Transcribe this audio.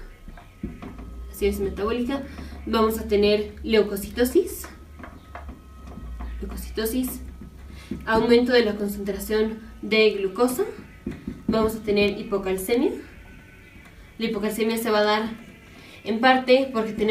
acidosis metabólica, vamos a tener leucocitosis, leucocitosis, aumento de la concentración de glucosa, vamos a tener hipocalcemia. La hipocalcemia se va a dar en parte porque